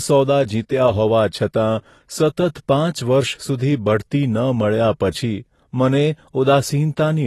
સોદા જીત્યા હોવા છતાં સતત પાંચ વર્ષ સુધી બઢતી ન મળ્યા પછી મને ઉદાસીનતાની